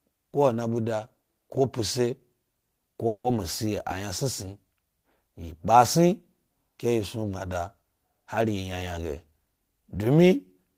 ko ena bida, ko pise, ko misi aynasnisni yi kpa sni ke yi snu gbamda hari yi ynayna ge dumi